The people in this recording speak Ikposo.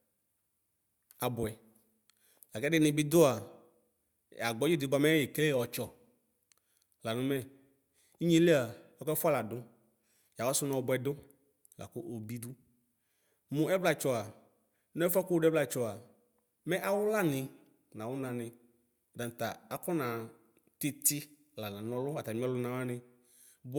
abʋɛ lakʋ ɛdini bi dʋa yagbodzidi bʋamɛ yekele ɔtsa lanʋ mɛ inyelia ɛkʋ ɛfʋa yadʋ yakɔsʋ ɔbʋɛdʋ lakʋ obidʋ mʋ ɛvlatsɔa nɛfʋɛ kʋ wʋdʋɛwlatsɔa mɛ awʋ lani nawʋ nani tanta akɔna titi la nɔlʋ atami ɔlʋna wani